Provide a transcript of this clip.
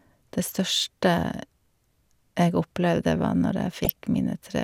Det største jeg opplevde, var når jeg fikk mine tre